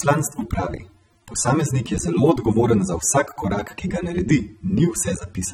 poslanstvu pravi: "Posameznik je zelo odgovoren za vsak korak, ki ga naredi, ni vse zapisano.